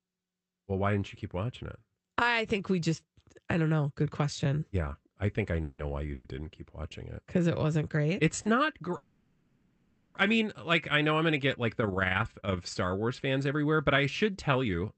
Well, why didn't you keep watching it? I think we just, I don't know. Good question. Yeah. I think I know why you didn't keep watching it. Because it wasn't great. It's not. Gr- I mean, like I know I'm going to get like the wrath of Star Wars fans everywhere, but I should tell you